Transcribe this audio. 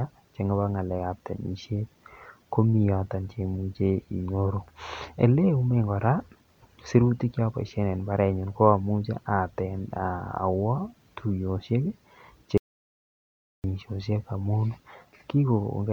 chebo ngalek ab temisiet komi yoton Che muche inyoru Ole iyumen kora sirutik Che aboisien en mbarenyun ko amuche awo tuiyosiek chebo temisiosyek amun kigogon ge